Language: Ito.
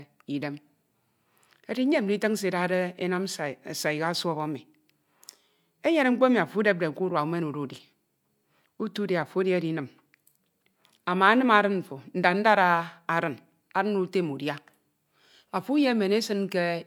idem. Edi nyem nditiñ se edade enam saika suọp emi, enyene mkpo emi afo udepde k'urua emen ada edi, utu udi afo emen ada edi edinim, ama enim adin mfo, ndad ndad adin mfo, adin utem udia, afo uyemen esin ke